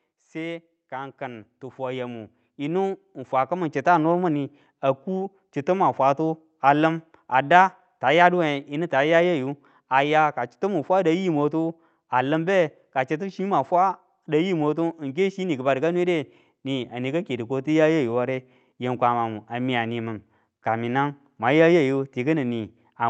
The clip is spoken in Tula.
sai kang kin ti fwa yamu yinu ng fwa kimin chita nurmuni aku chitu mwan fwatu a lim a da ta yaduwenge, yinu ta ya yayu. Aya chitu mun fwada yimoti a limbe, ka chitu chi ma fwa yimoti ng ke chi ni kibadu ka nwede ni a ne ka kedu koti ya yayu ware. yam kwamamu a miya nimin kamin nan mwan ya yayu tikini ni a